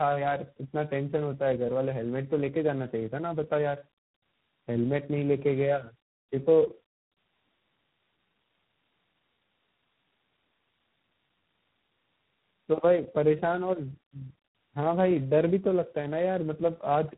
था यार इतना टेंशन होता है घर वाले हेलमेट तो लेके जाना चाहिए था ना बता यार हेलमेट नहीं लेके गया ये तो तो भाई परेशान और हाँ भाई डर भी तो लगता है ना यार मतलब आज